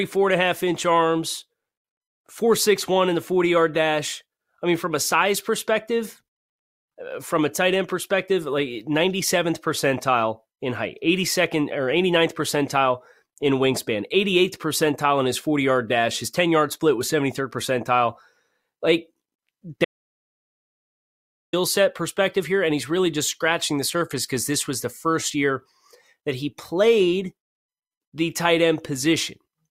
34 and a half inch arms, 461 in the 40 yard dash. I mean, from a size perspective, uh, from a tight end perspective, like 97th percentile in height, 82nd or 89th percentile in wingspan, 88th percentile in his 40 yard dash. His 10 yard split was 73rd percentile. Like, skill set perspective here, and he's really just scratching the surface because this was the first year that he played the tight end position.